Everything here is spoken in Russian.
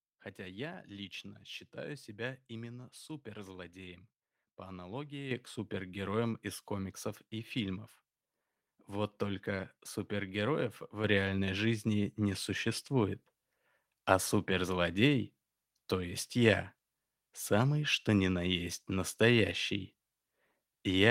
Хотя я лично считаю себя именно суперзлодеем – по аналогии к супергероям из комиксов и фильмов. Вот только супергероев в реальной жизни не существует. А суперзлодей, то есть я, самый что ни на есть настоящий. Я